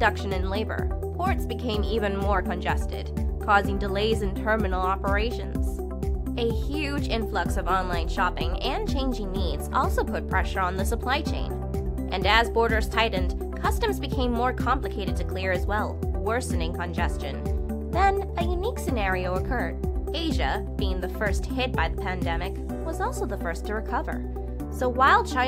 reduction in labor, ports became even more congested, causing delays in terminal operations. A huge influx of online shopping and changing needs also put pressure on the supply chain. And as borders tightened, customs became more complicated to clear as well, worsening congestion. Then, a unique scenario occurred. Asia, being the first hit by the pandemic, was also the first to recover, so while China